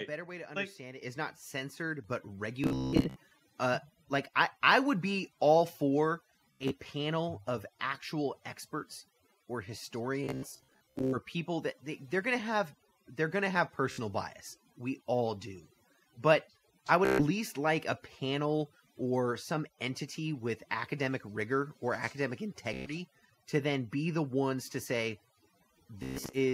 a better way to understand like, it is not censored but regulated. Uh, like I, I would be all for a panel of actual experts or historians or people that they, they're gonna have they're gonna have personal bias. We all do, but I would least like a panel or some entity with academic rigor or academic integrity to then be the ones to say this